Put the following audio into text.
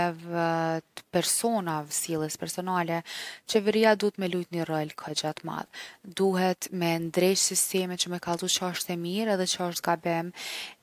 sjelljeve t’personave, sjelljes personale, qeveria duhet me lujt ni rol kogja t’madh. Duhet me ndreq sistemin që me kallzu qa osht e mirë edhe qa osht gabim.